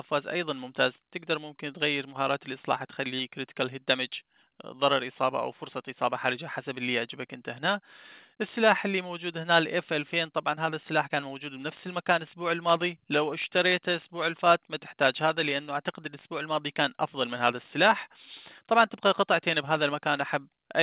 القفاز ايضا ممتاز تقدر ممكن تغير مهارات الاصلاح تخليه كريتيكال هيد دمج ضرر إصابة أو فرصة إصابة حرجة حسب اللي يعجبك أنت هنا السلاح اللي موجود هنا الاف 2000 طبعا هذا السلاح كان موجود بنفس المكان الأسبوع الماضي لو اشتريته الأسبوع الفات ما تحتاج هذا لأنه أعتقد الأسبوع الماضي كان أفضل من هذا السلاح طبعا تبقى قطعتين بهذا المكان أحب